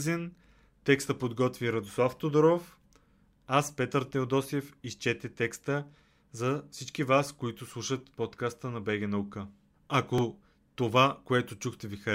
Magazine. Текста подготви Радослав Тодоров. Аз, Петър Теодосиев, изчете текста за всички вас, които слушат подкаста на БГ Наука. Ако това, което чухте ви